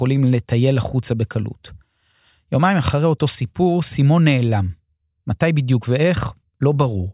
יכולים לטייל החוצה בקלות. יומיים אחרי אותו סיפור, סימון נעלם. מתי בדיוק ואיך? לא ברור.